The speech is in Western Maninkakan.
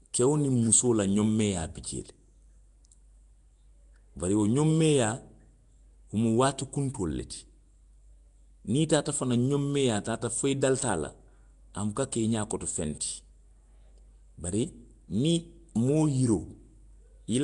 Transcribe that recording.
keo niŋ musoo la ňoŋ meeyaa bi jee le. Bari wo ňoŋ meeyaa. mu waati kuntoolu le ti. Niŋ i taata fanaŋ ňoŋ meeyaa taata fo i dalita a la, a muka ke i ňaa koto feŋ ti. Bari, niŋ moo yiroo, i